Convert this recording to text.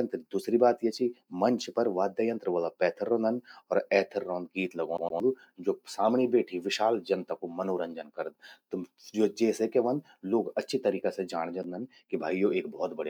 यंत्र दुसरि बात या चि मंच पर वाद्य यंत्र वला पैथर रौंदन और एथर रौंद गीत लगौंण वलु। ज्वो सामणि बैठ्यीं विशाल जनता कु मनोरंजन करद। त जेसे क्या व्हंद लोग अच्छी तरीका से जाण द्योंदन, कि भाई यो एक भौत बढ़िया